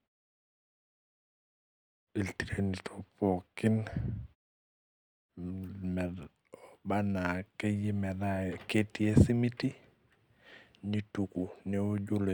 ilteriti polkiinora akeyie metaa ketii esimiti neoju